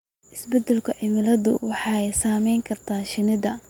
Isbeddelka cimiladu waxay saameyn kartaa shinnida.